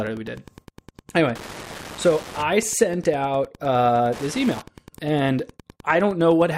that we did. Anyway, so I sent out uh, this email, and I don't know what